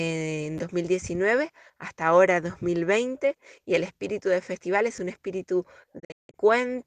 en 2019 hasta ahora 2020 y el espíritu del festival es un espíritu de encuentro,